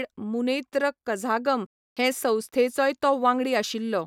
मुनेत्र कझागम हे संस्थेचोय तो वांगडी आशिल्लो.